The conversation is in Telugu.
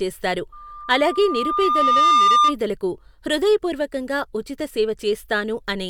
చేస్తారు, అలాగే నిరుపేదలలో నిరుపేదలకు హృదయపూర్వకంగా ఉచిత సేవ చేస్తాను అనే